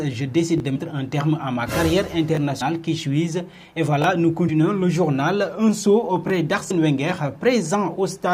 je décide de mettre un terme à ma carrière internationale qui suisse. Et voilà, nous continuons le journal. Un saut auprès d'Arsène Wenger, présent au stade